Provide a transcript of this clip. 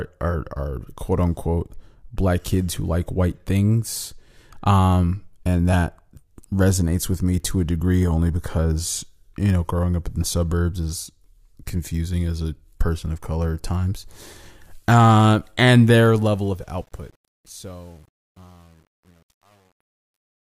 are are quote unquote black kids who like white things, um, and that resonates with me to a degree only because you know growing up in the suburbs is confusing as a person of color at times, uh, and their level of output. So um, you know, Tyler the Creator